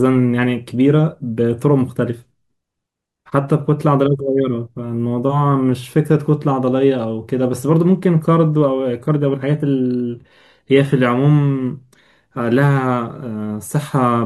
الأوزان يعني كبيرة بطرق مختلفة حتى بكتلة عضلية صغيرة فالموضوع مش فكرة كتلة عضلية أو كده بس برضو ممكن كاردو أو كارديو أو الحاجات اللي هي في العموم آه، لها آه، صحة